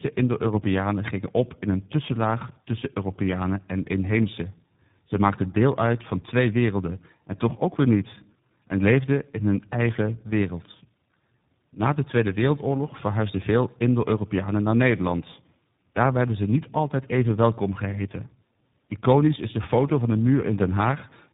Indo-Europeanen gingen op in een tussenlaag tussen Europeanen en inheemse. Ze maakten deel uit van twee werelden en toch ook weer niet, en leefden in hun eigen wereld. Na de Tweede Wereldoorlog verhuisden veel Indo-Europeanen naar Nederland. Daar werden ze niet altijd even welkom geheten. Iconisch is de foto van de muur in Den Haag,